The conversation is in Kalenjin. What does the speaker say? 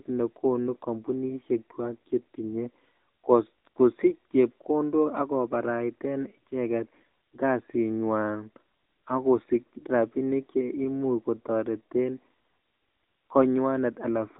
nekonu kombunishekwak chetinye kosich chepkondok ak kobaraiten ichekket kasinywan ak kosich rabinik cheimuch kotoreten konywanet anan